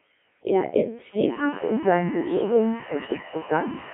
Er ist lebhaft in seinen Bewegungen und imposant